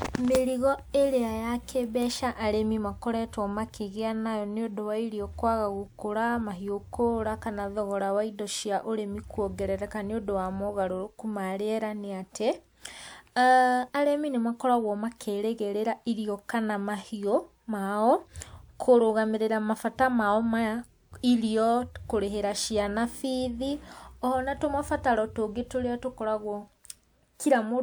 Mĩrigo ĩrĩa ya kĩmbeca arĩmi makoretwo makĩgĩa nayo nĩ ũndũ wa irio kwaga gũkũra, mahiũ kũũra kana thogora wa indo cia ũrĩmi kwongerereka nĩ ũndũ wa mogarũrũku ma rĩera nĩ atĩ, arĩmi nĩ makoragwo makĩrĩgĩrĩra irio kana mahiũ mao kũrũgamĩrĩra mabato mao ma irio, kũrĩhĩra ciana bithi, oho na tũmabataro tũngĩ tũrĩa tũkoragwo, kira mũndũ